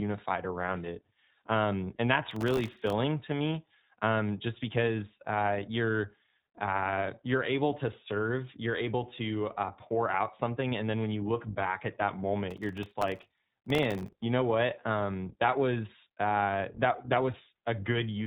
unified around it. and that's really filling to me. Um, just because uh, you're uh, you're able to serve, you're able to uh, pour out something. And then when you look back at that moment, you're just like, man, you know what? Um, that was uh, that that was a good use